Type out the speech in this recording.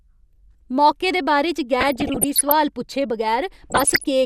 मौके दे बारे च गैर जरूरी सुआल पुच्छे बगैर बस्स केक